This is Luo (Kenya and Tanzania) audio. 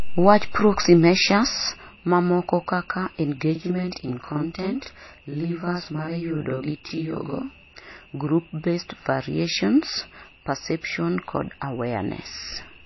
wach proxy measures mamoko kaka engagement in content, levers mar yudo gi tiyogo, group based variations, perception kod awareness